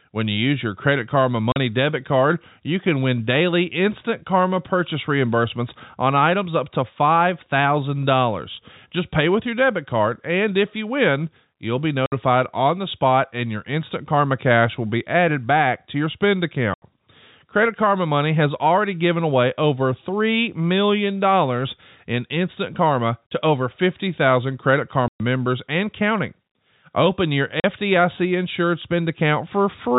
When you use your Credit Karma Money debit card, you can win daily instant Karma purchase reimbursements on items up to $5,000. Just pay with your debit card, and if you win, you'll be notified on the spot and your instant Karma cash will be added back to your spend account. Credit Karma Money has already given away over $3 million in instant karma to over 50,000 Credit Karma members and counting. Open your FDIC insured spend account for